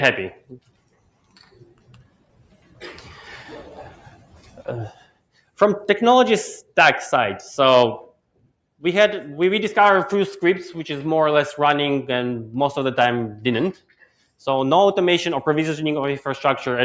happy. Uh, from technology stack side, so we had we rediscovered a few scripts which is more or less running and most of the time didn't. So no automation or provisioning of infrastructure at